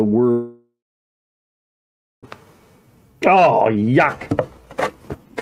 word oh yuck